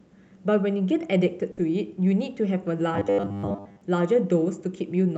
but when you get addicted to it you need to have a larger amount larger dose to keep you